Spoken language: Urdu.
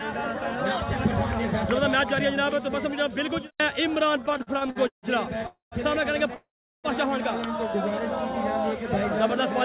میچ جاری ہے جناب تو بس مجھے بالکل عمران بٹ فرام گوجرا سامنا کریں گے پاشا خان کا زبردست بالنگ